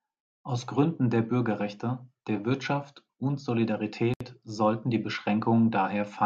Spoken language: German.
Aus Gründen der Bürgerrechte, der Wirtschaft und Solidarität sollten die Beschränkungen daher